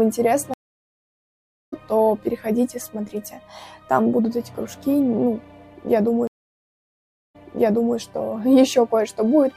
интересно, то переходите, смотрите. Там будут эти кружки. Ну, я думаю, что еще кое-что будет,